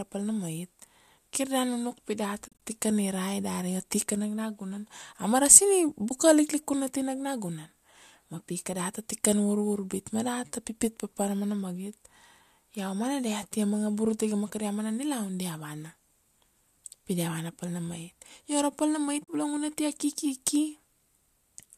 pal na mait, kir da nunuk pi data tikan irai dari atika nagnagunan, a marasin ibuka liklikun ati nagnagunan, ma pi kadat ta tiken vurvurbit ma dat pipit papa ra mana magit, aumana diat ti manga burut iga ma kada mana nilaun dia vana, pi dia vana pal na mait, io oro pal na mait bulong una tia kiki,